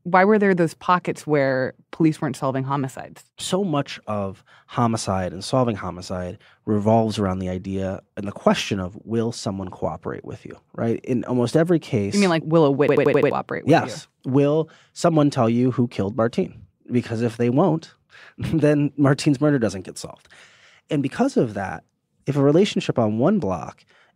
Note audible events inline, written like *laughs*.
Why were there those pockets where police weren't solving homicides? So much of homicide and solving homicide revolves around the idea and the question of will someone cooperate with you, right? In almost every case. You mean like will a witness cooperate with yes, you? Yes. Will someone tell you who killed Martine? Because if they won't, *laughs* then Martine's murder doesn't get solved. And because of that, if a relationship on one block